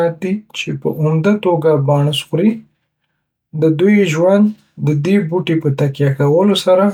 دي چې په عمده توګه بانس خوري. د دوی ژوند د دې بوټي په تکیه کولو سره